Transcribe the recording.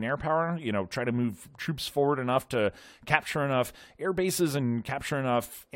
air power, you know, try to move troops forward enough to capture enough air bases and capture enough